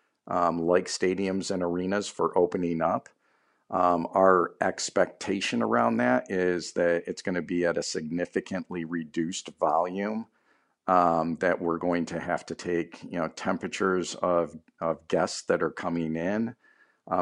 um, like stadiums and arenas for opening up. Um, our expectation around that is that it's going to be at a significantly reduced volume um, that we're going to have to take, you know, temperatures of, of guests that are coming in, um,